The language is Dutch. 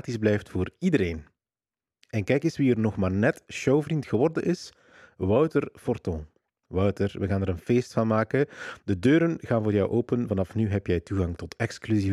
blijft voor iedereen. En kijk eens wie er nog maar net showvriend geworden is: Wouter Forton. Wouter, we gaan er een feest van maken. De deuren gaan voor jou open. Vanaf nu heb jij toegang tot exclusieve